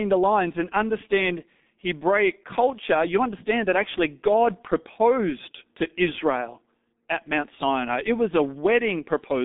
the lines and understand Hebraic culture, you understand that actually God proposed to Israel at Mount Sinai. It was a wedding proposal,